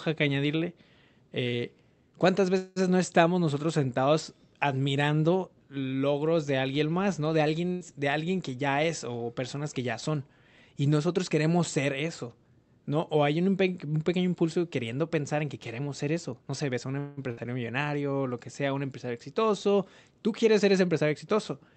hoja que añadirle, eh, cuántas veces no estamos nosotros sentados admirando logros de alguien más, ¿no? De alguien, de alguien que ya es o personas que ya son. Y nosotros queremos ser eso, ¿no? O hay un, un pequeño impulso queriendo pensar en que queremos ser eso. No sé, ves a un empresario millonario, lo que sea, un empresario exitoso. Tú quieres ser ese empresario exitoso.